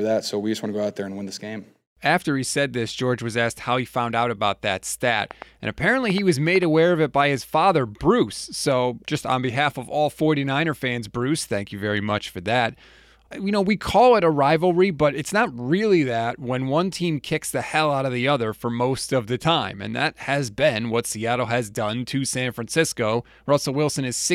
that. So we just want to go out there and win this game. After he said this, George was asked how he found out about that stat. And apparently, he was made aware of it by his father, Bruce. So, just on behalf of all 49er fans, Bruce, thank you very much for that you know, we call it a rivalry, but it's not really that when one team kicks the hell out of the other for most of the time. And that has been what Seattle has done to San Francisco. Russell Wilson is